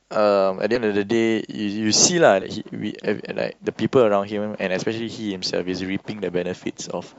uh at the end of the day y~ you see lah that he uh like the people around him and especially he himself is reaping the benefits of